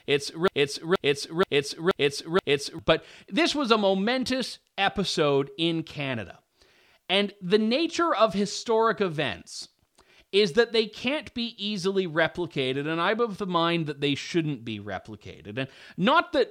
it's really, But this was a momentous episode in Canada. And the nature of historic events is that they can't be easily replicated, and I'm of the mind that they shouldn't be replicated. And not that